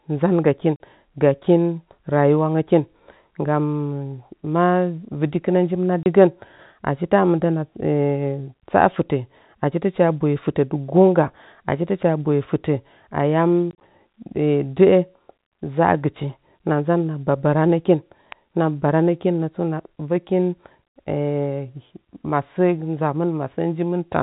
nzangakin gakin nyuwa ngəkin nggani ma vɨdrakɨna njimiln adigən achi ta mɨdən na tsa’a fɨtə tɨcha boye tɨtə dɨ gongga tɨcha boye fɨtə ayam də’a za agɨchi hɨnəa nzan hɨna babaranəkin hɨna baranəkin nəfsu masə ŋamtin masəə njimti tan